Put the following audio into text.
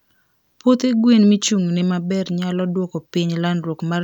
puothe gwen michungne maber nyalo duoko piny landruok mar